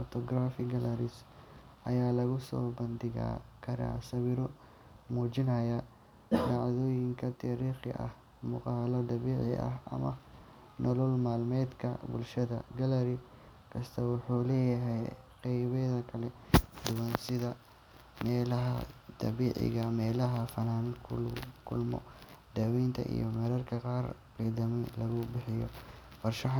photography galleries ayaa lagu soo bandhigi karaa sawirro muujinaya dhacdooyin taariikhi ah, muuqaal dabiici ah ama nolol maalmeedka bulshada. Gallery kasta wuxuu leeyahay qaybaha kala duwan sida meelaha bandhigga, meelaha fannaanku kula kulmo dadweynaha, iyo mararka qaar dukaamo lagu iibiyo farshaxanka